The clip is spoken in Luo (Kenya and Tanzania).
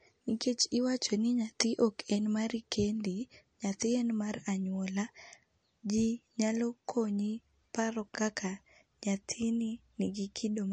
nikech iwachoni nyathi oken mari kendi nyathi en mar anyuola. Jii nyalo konyi kido kaka nyathini nigi paro marach kata nigi kido